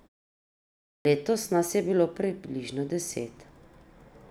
Letos nas je bilo približno deset.